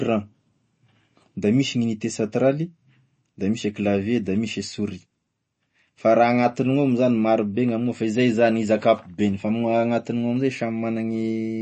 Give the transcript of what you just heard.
ecran, da misy ny unité sentraly da misy e clavier da misy e sourie, fa raha agnatinin'ao moa zany marobe gny ao moa fa izay zany izy ankapobeny fa amin'ny oa agnatinin'ao amzay samy magnagne